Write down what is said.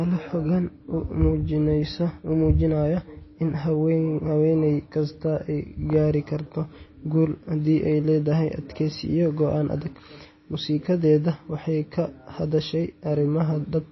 xooggan oo muujinaya in haweeney kastaa ay gaari karto guul haddii ay leedahay adkeysi iyo go’aan adag. Muusikadeeda waxay ka hadashaa arrimaha dhabta